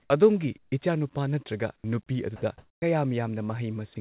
ꯑꯗꯣꯝꯒꯤ ꯏꯆꯥꯅꯨꯄꯥ ꯅꯠꯇ꯭ꯔꯒ ꯅꯨꯄꯤ ꯑꯗꯨꯗ ꯀꯌꯥꯝ ꯌꯥꯝꯅ ꯃꯍꯩ ꯃꯁꯤꯡ